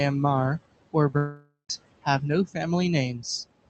Myanmar or have no family names.